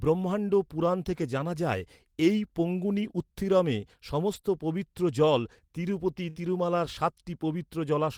ব্রহ্মাণ্ড পুরাণ থেকে জানা যায়, এই পঙ্গুনি উত্থিরমে সমস্ত পবিত্র জল তিরুপতি তিরুমালার সাতটি পবিত্র জলাশয়ে